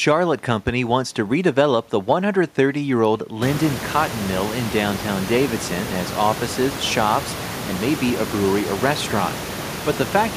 Charlotte company wants to redevelop the 130 year old Linden Cotton Mill in downtown Davidson as offices, shops, and maybe a brewery or restaurant. But the factory